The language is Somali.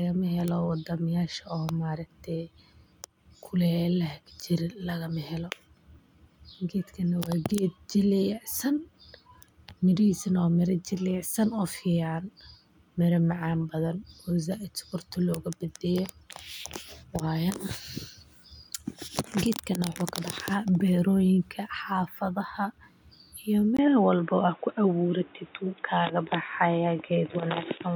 lagamahelo wadanyasha maarkate kulelaha kajiro lagamahelo, geedkan wa geed jilucsn murihisa nah wa miro jilicsan oo fican oo na macan badan oo zaid sokorta logabadbadiye waye geedkan wuxu kabaha beroyinka hafadaha iyo mel waobo aad kuawiratud wu kalabahaye geed wanagsan